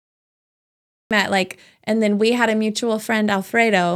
met. Like, and then we had a mutual friend, Alfredo,